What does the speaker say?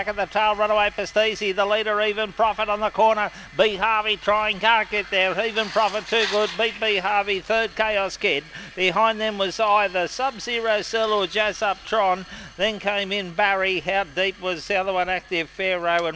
at the tail runaway Pastisi. The leader even Profit on the corner. B Harvey trying can't get there. Even Profit too good. Beat B Harvey third Chaos Kid. Behind them was either Sub Zero Sell or Jazz Up Tron. Then came in Barry. How deep was the other one active Pharaoh and